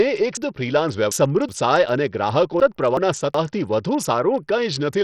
એક સમૃદ્ધ ફ્રીલાન્સ વ્યવસાય અને ગ્રાહકોના સતત પ્રવાહથી વધુ સારું કંઈ જ નથી